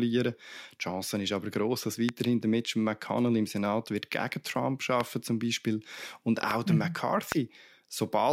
Die Chance ist aber groß, dass weiterhin der Mitch McConnell im Senat wird gegen Trump arbeiten zum Beispiel und auch der mhm. McCarthy. Sobald